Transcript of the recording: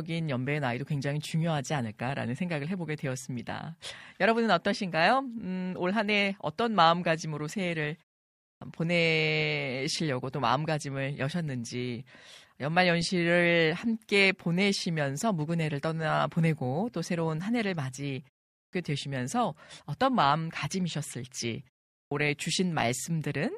연배의 나이도 굉장히 중요하지 않을까라는 생각을 해보게 되었습니다. 여러분은 어떠신가요? 음, 올한 해 어떤 마음가짐으로 새해를 보내시려고 또 마음가짐을 여셨는지 연말 연시를 함께 보내시면서 묵은 해를 떠나 보내고 또 새로운 한 해를 맞이하게 되시면서 어떤 마음가짐이셨을지 올해 주신 말씀들은